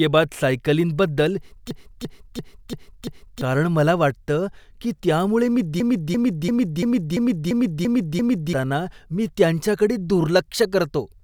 सायकलींबद्दल कारण मला वाटतं की त्यामुळे मी करताना मी त्यांच्याकडे दुर्लक्ष करतो.